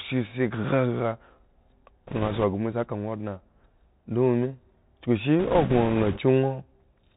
oshyesikhakha ŋha si ghba si ka ŋwo dne lo wo mi chuku shi o kyu ŋwo